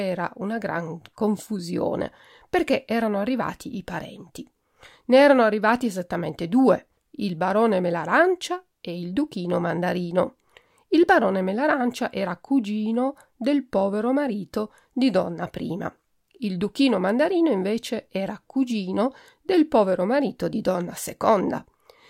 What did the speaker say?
c'era una gran confusione, perché erano arrivati i parenti. Ne erano arrivati esattamente due, il barone Melarancia e il duchino Mandarino. Il barone Melarancia era cugino del povero marito di donna prima. Il duchino Mandarino invece era cugino del povero marito di donna seconda.